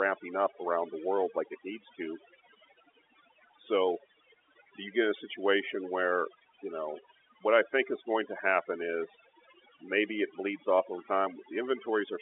ramping up around the world like it needs to. So, do you get in a situation where you know what I think is going to happen is maybe it bleeds off over time. The inventories are